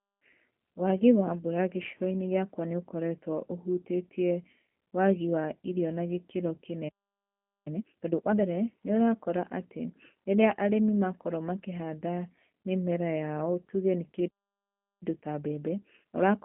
Waagi wa mbura gĩcigo-inĩ gĩakwa nĩ ũkoretwo ũhutĩtie waagi wa irio na gĩkĩro kĩnene, tondũ, wa mbere, nĩ ũrakora atĩ, rĩrĩa arĩmi makorwo makĩhanda mĩmera yao tuge nĩ kĩndũ ta mbembe, ũrakora